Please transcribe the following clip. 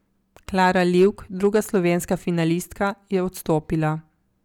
Klara Livk, druga slovenska finalistka, je odstopila.